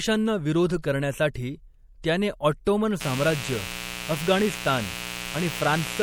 ब्रिटिशांना विरोध करण्यासाठी त्याने ऑट्टोमन साम्राज्य, अफगाणिस्तान आणि फ्रान्ससह